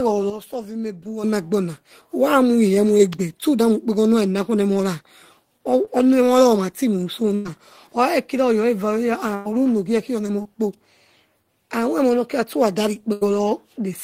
ikpegoro catapa ogulveremeby won igbona ukhamos emoriebe súdamai kpegoromurare nakui oni emom o nieorcoran arati moisong, ulahsvere kirs oygun okerie vane ory nogie kianiemo apo amoimo nokin whorada rikpegoro rese